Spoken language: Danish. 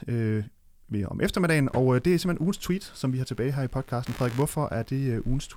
øh, ved, om eftermiddagen, og øh, det er simpelthen ugens tweet, som vi har tilbage her i podcasten. Frederik, hvorfor er det øh, ugens